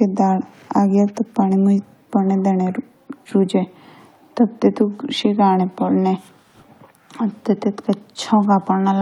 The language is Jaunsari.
की दाल। आगे तो पानी मुझे पीने से रुजादे। तबे तैतुक पानी मुज पडने शितादे। या तबे चोका पदा